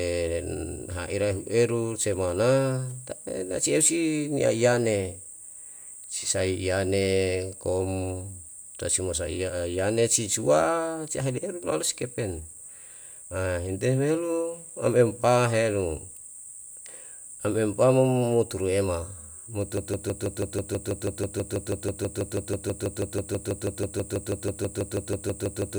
haire hem eru, sou mana, tapi eusi esi wayane, si sahae yane komu tae si masa iye aiyane si suwang si hale eru ne harus kepen, himten helu on onpahelu, on on pau mo moturu ema, moturu